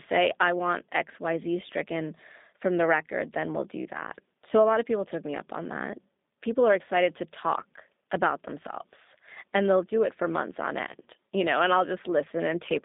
say, I want XYZ stricken from the record, then we'll do that. So a lot of people took me up on that. People are excited to talk about themselves. And they'll do it for months on end, you know, and I'll just listen and tape